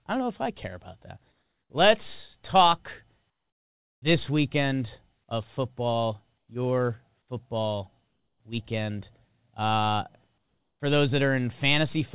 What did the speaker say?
I don't know if I care about that. Let's talk this weekend of football, your football weekend. Uh, for those that are in fantasy